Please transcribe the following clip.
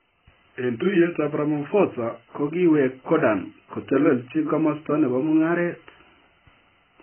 Eng tuiyetab Ramaphosa , kokiwek Gordhan kotelechi komasta nebo mung'aret.